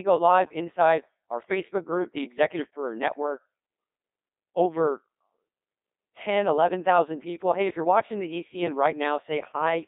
go live inside our Facebook group, the Executive Career Network over 10, 11,000 people. Hey, if you're watching the ECN right now, say hi